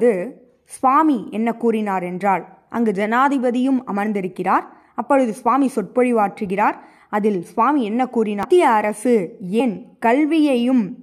சுவாமி என்ன கூறினார் என்றால் அங்கு ஜனாதிபதியும் அமர்ந்திருக்கிறார் அப்பொழுது சுவாமி சொற்பொழிவாற்றுகிறார் அதில் சுவாமி என்ன கூறினார் மத்திய அரசு ஏன் கல்வியையும்